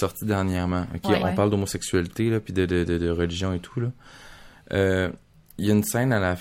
sorti dernièrement, on parle d'homosexualité, puis de, de, de, religion et tout, euh, il y a une scène à la